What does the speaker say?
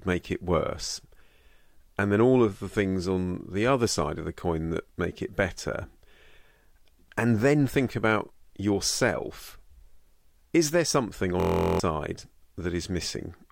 make it worse, and then all of the things on the other side of the coin that make it better, and then think about yourself. Is there something on side that is missing,